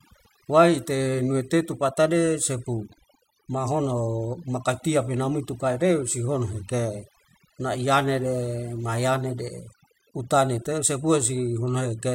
waite nue tetu patade sepu mahonu makaitia penamu tukadeu sihonu heike naa eyanede mayanede utane teu sepuesi honoei